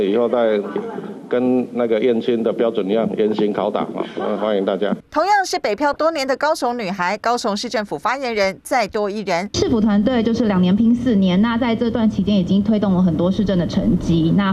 以后再。跟那个燕青的标准一样，严刑拷打嘛，啊，欢迎大家。同样是北漂多年的高雄女孩，高雄市政府发言人再多一人，市府团队就是两年拼四年，那在这段期间已经推动了很多市政的成绩。那